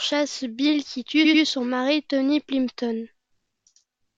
pourchasse Bill qui tue son mari Tommy Plympton.